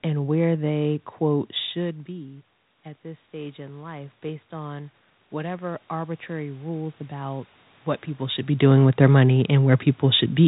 and where they, quote, should be at this stage in life based on whatever arbitrary rules about what people should be doing with their money and where people should